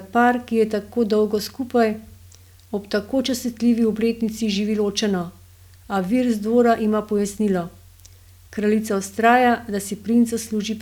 par, ki je tako dolgo skupaj, ob tako častitljivi obletnici živi ločeno, a vir z dvora ima pojasnilo: "Kraljica vztraja, da si princ zasluži